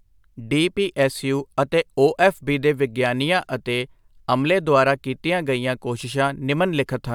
ਡੀਪੀਐੱਸਯੂਅਤੇ OFB ਦੇ ਵਿਗਿਆਨੀਆਂ ਅਤੇ ਅਮਲੇਦੁਆਰਾ ਕੀਤੀਆਂ ਗਈਆਂ ਕੋਸ਼ਿਸ਼ਾਂ ਨਿਮਨ ਲਿਖਤ